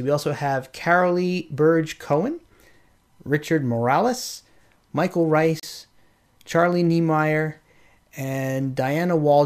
we also have Carolee Burge Cohen, Richard Morales, Michael Rice, Charlie Niemeyer, and Diana Waldrop